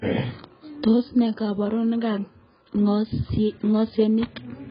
Tos ne koborunaikab ngosenik